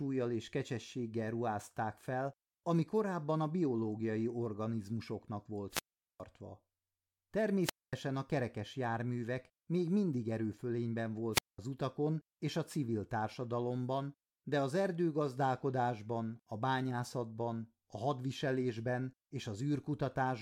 és kecsességgel ruházták fel, ami korábban a biológiai organizmusoknak volt fenntartva. Természetesen a kerekes járművek még mindig erőfölényben voltak az utakon és a civil társadalomban, de az erdőgazdálkodásban, a bányászatban, a hadviselésben és az űrkutatásban,